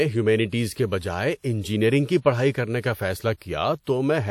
humanities کے بجائے engineering کی پڑھائی کرنے کا فیصلہ کیا تو میں